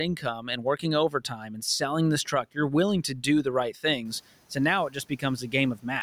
income and working overtime and selling this truck, you're willing to do the right things. So now it just becomes a game of